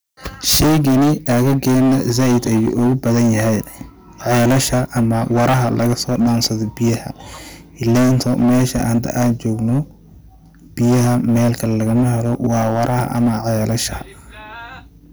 Sheygani aagageena zaaid ayuu ugu badan yahay ,ceelasha ama waraha lagasoo dhaansado biyaha ,ileento meesha hada aan joogno biyaha meel kale lagama helo waa waraha ama celasha .